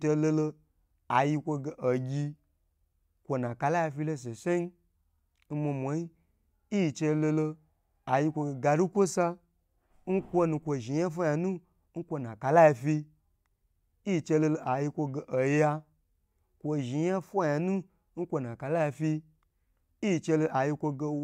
che lolo ayi kwo ge ogyi, kwo n na kala fyilo sosai, n mwamwayi, yin che lolo ayige galu kwosa, n kwonu kwo zhni nya fwanya nu n kwonu kwo zhni nya fwanya nu n kwo n na kalai fyi, yin che lolo ayi kwo ge oya, kwo zhni nyafwa nyanu n kwo n na kalai fyi, yin che lo ayi kwo ge